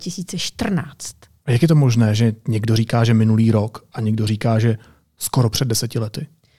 2014. A jak je to možné, že někdo říká, že minulý rok a někdo říká, že skoro před deseti lety?